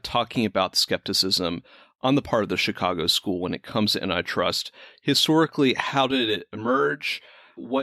talking about skepticism on the part of the Chicago school when it comes to antitrust. Historically, how did it emerge? What